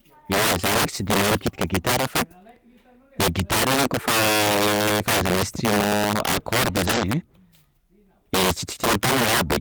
Ewa za ndreka tsy de mahay mikitika gitara fa i gitara io zany kôfa karazana instrument a corde zany e ein! _x000D_ E tsitsitsihana amin'ny tanana raha io bakeo